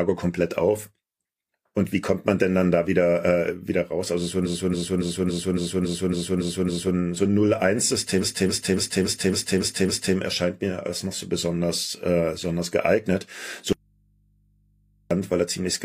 komplett auf? Und wie kommt man denn dann da wieder, äh, wieder raus? Also so ein, so ein 0-1-System erscheint mir als noch so besonders, äh, besonders geeignet. So elegant, weil er ziemlich